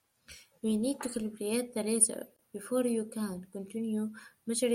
We need to calibrate the laser before you can continue measuring